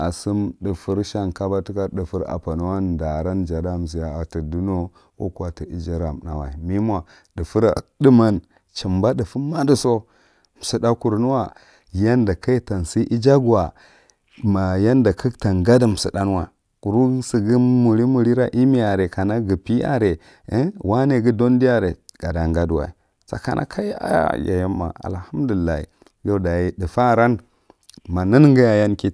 a sin thufur shank oba tika thufur apano wan darom jaɗa zhiya tiɗunou ko kuwa ti iji rathahwa memo thufura thuman jumba thufe madiso suɗa kurnewa yanda ka ta siye iya guwa ma yanda ka ga ta gaɗi siɗan wa, kura sigh mori morira ini are kana gupe are u wanwghi dondi are gada gadiwa sakanal yayeh ma allahamdullah, you ɗaye thu’fe aran ma neneghi yaye yan kita